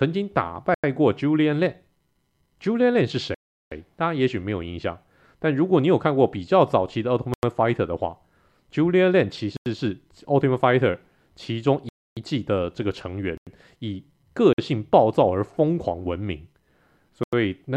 曾经打败过 Julian Lin，Julian Lin 是谁？大家也许没有印象，但如果你有看过比较早期的《Ultimate Fighter》的话，Julian Lin 其实是《Ultimate Fighter》其中一季的这个成员，以个性暴躁而疯狂闻名。所以能